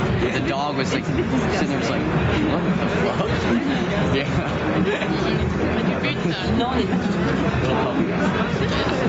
But the dog was like sitting there, was like, what the fuck? yeah.